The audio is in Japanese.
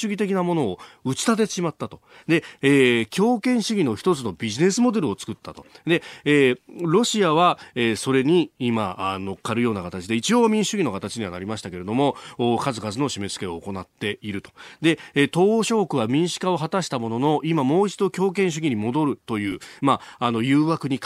義的なものを打ち立ててしまったと。で、えー、強権主義の一つのビジネスモデルを作ったと。で、えー、ロシアは、えー、それに今、あ乗っかるような形で、一応民主主義の形にはなりましたけれども、数々の締め付けを行っていると。で、えー、東欧諸国は民主化を果たしたものの、今もう一度強権主義に戻るという、まあ、あの誘惑に